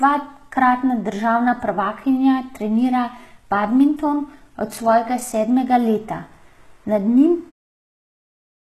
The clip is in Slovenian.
Dvakratna državna prvakinja trenira badminton od svojega sedmega leta, nad njim pa jo je